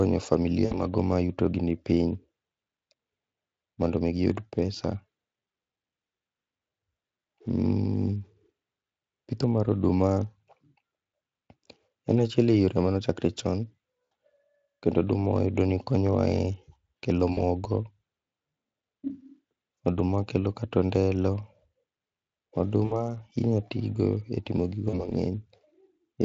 konyo familia mago ma yuto gi ni piny. mondo omi giyud pesa um. Pitho mar oduma en achiel e yore mane ochakore chon. Kendo oduma wayudo ni konyowa e kelo mogo kod, oduma kelo kata ondelo. Oduma inyalo ti go e kelo gigo mangény e